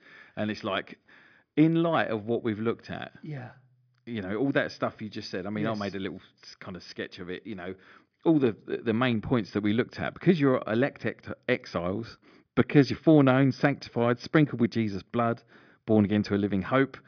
And it's like, in light of what we've looked at, yeah, you know, all that stuff you just said. I mean, yes. I made a little kind of sketch of it. You know, all the the main points that we looked at because you're elect exiles, because you're foreknown, sanctified, sprinkled with Jesus' blood, born again to a living hope,